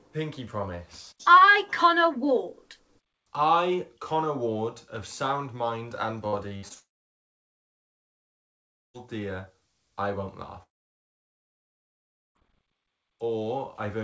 Pinky promise. I, Connor Ward. I, Connor Ward, of sound mind and body, swear dear, I won't laugh. Or I've